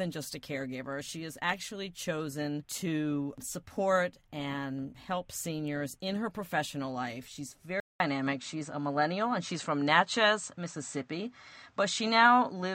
than just a caregiver. She has actually chosen to support and help seniors in her professional life. She's very dynamic. She's a millennial and she's from Natchez, Mississippi, but she now lives